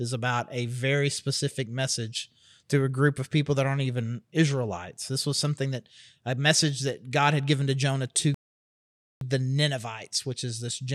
is about a very specific message to a group of people that aren't even Israelites. This was something that a message that God had given to Jonah to the Ninevites, which is this